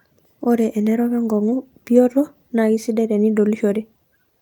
Ore enerok enkong'u bioto naa keisidai tenidolishore.